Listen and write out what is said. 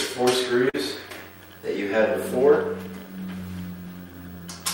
four screws that you had before. All